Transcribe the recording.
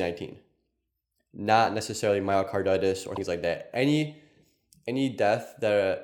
C19, not necessarily myocarditis or things like that. Any any death that